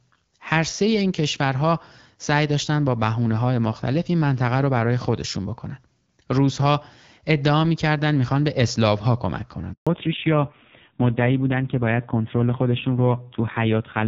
هر سه این کشورها سعی داشتن با بهونه های مختلف این منطقه رو برای خودشون بکنن روزها ادعا میکردن میخوان به اسلاو ها کمک کنن اتریشیا مدعی بودن که باید کنترل خودشون رو تو حیات